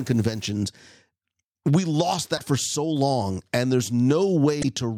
conventions. We lost that for so long, and there's no way to